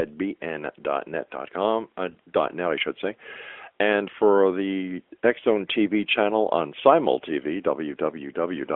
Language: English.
uh, .net, I should say and for the X Zone TV channel on SimulTV,